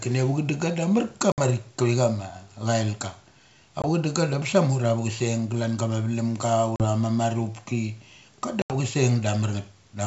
dakini ava chadung ga da amar kamarik. Kivicha ma chail ka. Ava chadunga ga da bes a mar ava chaseng glan gama valamga ura kama marupki. Ka da aua chaseng da amarngeth.